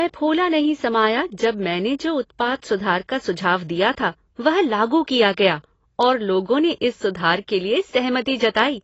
मैं फूला नहीं समाया जब मैंने जो उत्पाद सुधार का सुझाव दिया था, वह लागू किया गया और लोगों ने इस सुधार के लिए सहमति जताई।